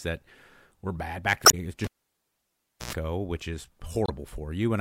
that were bad. Back I just tobacco, which is horrible for you. And